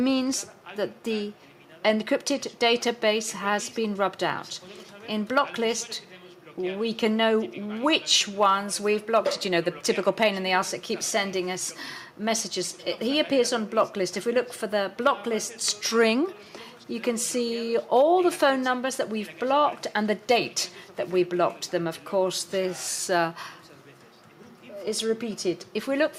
means that the encrypted database has been rubbed out. In blocklist, we can know which ones we've blocked. You know, the typical pain in the ass that keeps sending us messages. He appears on blocklist. If we look for the blocklist string, you can see all the phone numbers that we've blocked and the date that we blocked them. Of course, this uh, is repeated. If we look